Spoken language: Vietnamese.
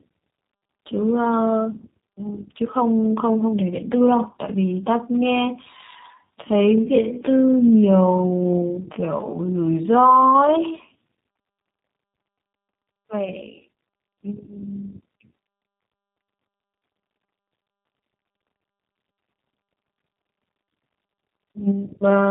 chứ ờ, ừ, chứ không không không để viện tư đâu tại vì ta nghe thấy viện tư nhiều kiểu rủi ro ấy vậy ừ, ừ, mà